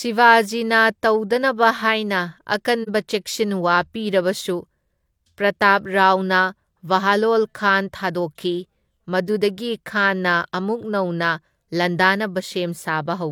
ꯁꯤꯕꯥꯖꯤꯅ ꯇꯧꯗꯅꯕ ꯍꯥꯏꯅ ꯑꯀꯟꯕ ꯆꯦꯛꯁꯤꯟꯋꯥ ꯄꯤꯔꯕꯁꯨ ꯄ꯭ꯔꯇꯥꯞꯔꯥꯎꯅ ꯕꯍꯂꯣꯜ ꯈꯥꯟ ꯊꯥꯗꯣꯛꯈꯤ, ꯃꯗꯨꯗꯒꯤ ꯈꯥꯟꯅ ꯑꯃꯨꯛ ꯅꯧꯅ ꯂꯥꯟꯗꯥꯅꯕ ꯁꯦꯝ ꯁꯥꯕ